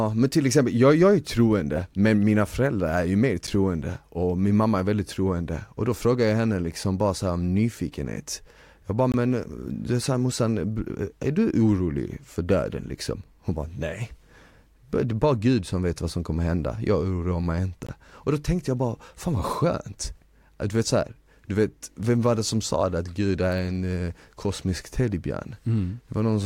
Ja, men till exempel, jag, jag är troende, men mina föräldrar är ju mer troende och min mamma är väldigt troende. Och då frågar jag henne liksom bara så här om nyfikenhet. Jag bara, men eh, du sa morsan, eh, är du orolig för döden liksom? Hon bara, nej. Det är bara Gud som vet vad som kommer hända, jag oroar mig inte. Och då tänkte jag bara, fan vad skönt. Du vet så här, du vet, vem var det som sa det att Gud är en eh, kosmisk teddybjörn? Mm. Det var någon som